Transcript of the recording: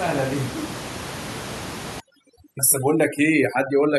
سهله دي بس بقول لك ايه حد يقول